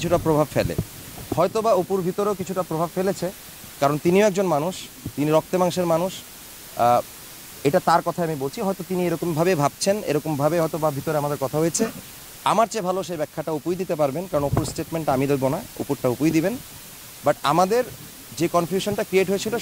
কিছুটা প্রভাব ফেলে হয়তো বা অপুর ভিতরেও কিছুটা প্রভাব ফেলেছে কারণ তিনিও একজন মানুষ তিনি রক্তে মাংসের মানুষ এটা তার কথা আমি বলছি হয়তো তিনি এরকমভাবে ভাবছেন এরকমভাবে হয়তো বা ভিতরে আমাদের কথা হয়েছে আমার চেয়ে ভালো সেই ব্যাখ্যাটা উপুই দিতে পারবেন কারণ ওপর স্টেটমেন্টটা আমি দেবো না উপরটা উপুই দিবেন বাট আমাদের যে কনফিউশনটা ক্রিয়েট হয়েছিল